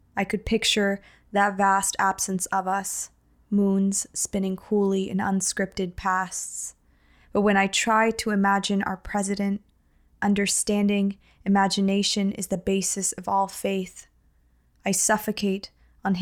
I could picture that vast absence of us, moons spinning coolly in unscripted pasts. But when I try to imagine our president, understanding imagination is the basis of all faith, I suffocate on